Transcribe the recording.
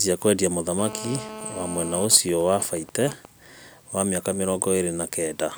cia kwenda mũthaki wa mwena ũcio wa Baite, wa mĩaka mĩrongo ĩrĩ na kenda.